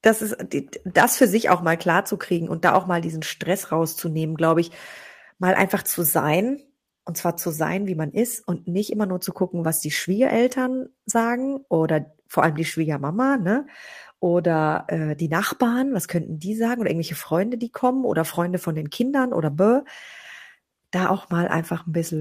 das ist das für sich auch mal klar zu kriegen und da auch mal diesen Stress rauszunehmen, glaube ich, mal einfach zu sein und zwar zu sein, wie man ist und nicht immer nur zu gucken, was die Schwiegereltern sagen oder vor allem die Schwiegermama, ne? Oder äh, die Nachbarn, was könnten die sagen oder irgendwelche Freunde, die kommen oder Freunde von den Kindern oder böh da auch mal einfach ein bisschen